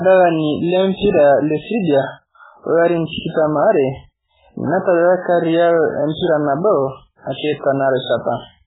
adalani le mpira leserbia lolarin tikitam are, netadalaka real empira nabo ake tena rishata